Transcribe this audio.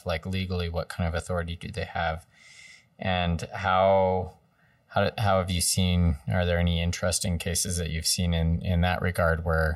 like legally what kind of authority do they have and how how, how have you seen are there any interesting cases that you've seen in in that regard where